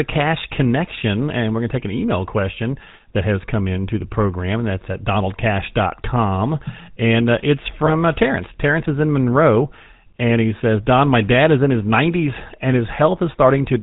Cash Connection, and we're going to take an email question that has come into the program, and that's at donaldcash.com, and uh, it's from uh, Terrence. Terrence is in Monroe and he says, Don, my dad is in his 90s and his health is starting to